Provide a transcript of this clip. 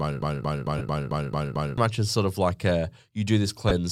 much as sort of like a you do this cleanse to